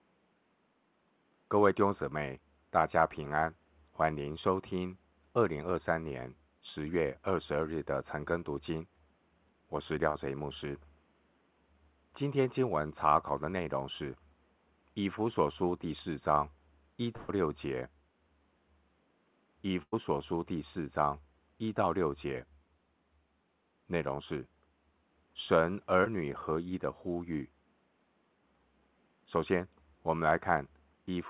各位弟兄姊妹，大家平安，欢迎收听二零二三年十月二十二日的晨更读经。我是廖贼牧师。今天经文查考的内容是《以弗所书》第四章一到六节，《以弗所书》第四章一到六节内容是神儿女合一的呼吁。首先，我们来看。以弗